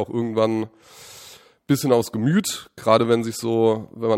auch irgendwann ein bisschen aufs Gemüt, gerade wenn sich so, wenn man